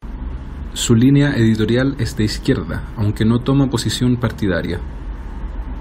Su línea editorial es de izquierda, aunque no toma posición partidaria.